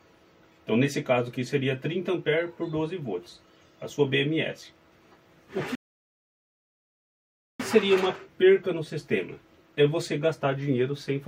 Então nesse caso aqui seria 30 a por 12 volts, a sua BMS. O que seria uma perca no sistema? é você gastar dinheiro sem